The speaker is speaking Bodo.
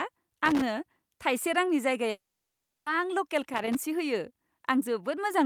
आंनो थायसे रांनि जायगायाव गोबां ल'केल कारेन्सि होयो, आं जोबोद मोजां